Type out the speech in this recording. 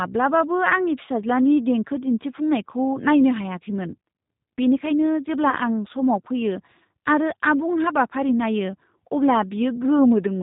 माब्लाबाबो आंनि फिसाज्लानि देंखो दिन्थिफुंनायखौ नायनो हायाखैमोन, बेनिखायनो जेब्ला आं समाव फैयो आरो आबुं हाबाफारि नायो अब्ला बियो गोमोदोंमोन।